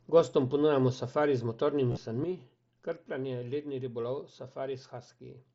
Gostom ponujamo safari z motornimi sanmi, krpljanje, ledni ribolov, safari s haskiji.